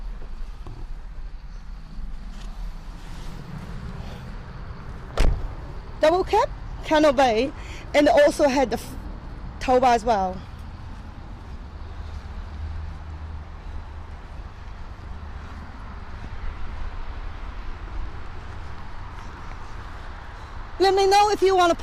skull cap, Bay, and also had the towbar as well. Let me know if you want to